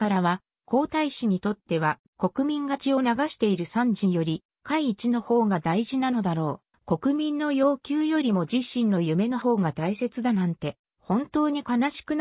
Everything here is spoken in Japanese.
からは、皇太子にとっては国民勝ちを流している惨事より、会一の方が大事なのだろう。国民の要求よりも自身の夢の方が大切だなんて、本当に悲しく